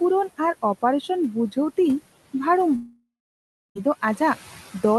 ᱟᱨ operation ᱵᱩᱡᱷᱟᱹᱣᱛᱮᱧ ᱵᱷᱟᱲᱩᱢᱵᱷᱟᱜ ᱫᱚ ᱟᱡᱟᱜ ᱫᱚᱞ